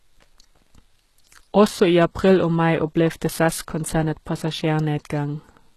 Også i april og mai opplevde SAS-konsernet passasjernedgang.